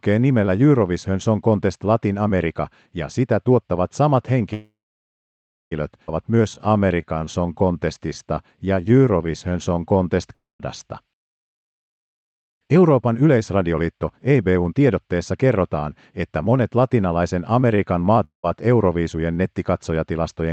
nimellä Eurovision Song Contest Latin America ja sitä tuottavat samat henkilöt, vastaavat myös Amerikan Song Contestista ja Eurovision Song Contest Kanadasta. Euroopan yleisradioliitto EBUn tiedotteessa kerrotaan, että monet latinalaisen Amerikan maat ovat Euroviisujen nettikatsojatilastojen